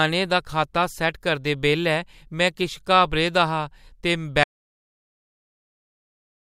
दा खाता सैट्ट करदे बेल्लै में किश घाबरे दा हा ते